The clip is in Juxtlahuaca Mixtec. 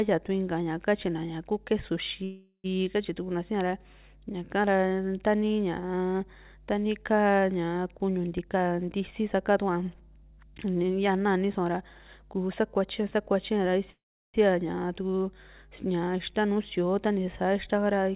yaa tu inka ña katyi na ku quesu xii katyi tukuna sia ra ñaka ra tani ña tani ka´ñaa kuñu ntika ntisi sa ka tua yaa nani soa´ra ku sakuatye sakuatye a ra isiatuku ixta nùù síoo ta ni sa´a ixta